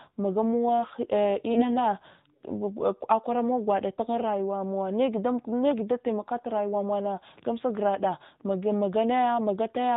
magamuwa inana akwaramowa gwada taghun rayuwamowa negida ta imakat erayuwa mowuna gumsa guraɗa magumagataya maga taya